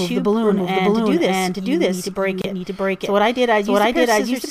to, remove the balloon. And to do this, you need to break it. So what I did, I used a pair of scissors just